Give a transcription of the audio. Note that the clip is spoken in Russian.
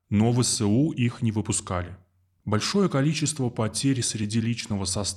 но в СУ их не выпускали. Большое количество потерь среди личного